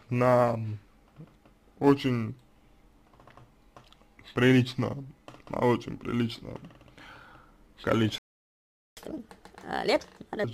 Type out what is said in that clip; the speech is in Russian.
на очень прилично, на очень прилично количество э, лет, молодой